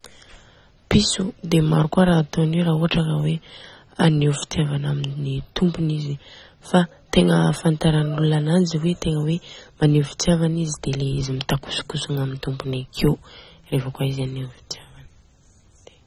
Piso dia maro koa raha ataon'io raha ohatra ka hoe aneho fitiavana amin'ny tompony izy. Fa tegna ahafantaran'olonana ananjy hoe tegna hoe maneho fitiavana izy dia ilay izy mitakosokosogna amin'ny tompony akeo.